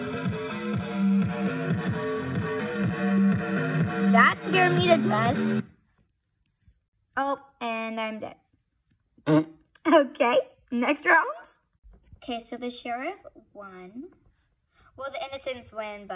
That scared me to death. Oh, and I'm dead. Okay, next round. Okay, so the sheriff won. Well, the innocents win,